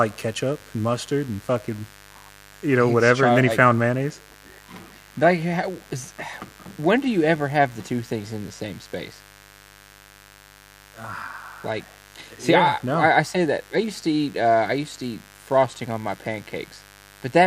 like ketchup and mustard and fucking you know He's whatever trying, and then he found mayonnaise like when do you ever have the two things in the same space uh, like See, yeah, I, no, I, I, say that I used to eat. Uh, I used to eat frosting on my pancakes, but that